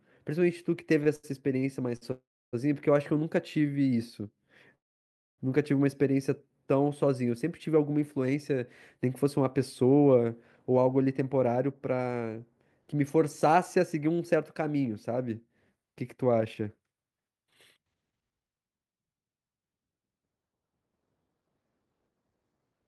Principalmente tu que teve essa experiência mais sozinho, porque eu acho que eu nunca tive isso. Nunca tive uma experiência tão sozinho. Eu sempre tive alguma influência, nem que fosse uma pessoa ou algo ali temporário pra que me forçasse a seguir um certo caminho, sabe? O que que tu acha?